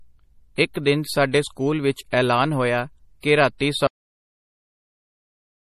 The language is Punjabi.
ਇਕ ਦਿਨ ਸਾਡੇ ਸਕੂਲ ਵਿਚ ਐਲਾਨ ਹੋਇਆ ਕਿ ਰਾਤੀਂ ਸਭਨਾਂ ਬਾਇਸਕੋਪ